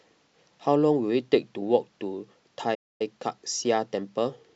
how long will it take to walk to Tai Kak Seah Temple